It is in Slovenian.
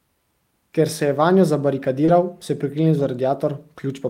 Ker se je vanjo zabarikadiral, se priklenil za radiator, ključ pa